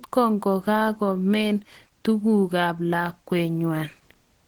kokokamen takukut ap lakwet kwan